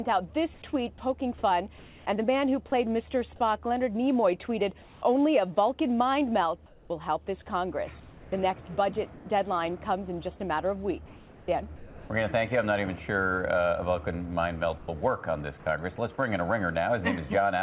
out this tweet poking fun, and the man who played Mr. Spock, Leonard Nimoy, tweeted Only a Vulcan mind meld will help this Congress. The next budget deadline comes in just a matter of weeks. Dan? We're going to thank you. I'm not even sure uh, a Vulcan mind meld will work on this Congress. Let's bring in a ringer now. His name is John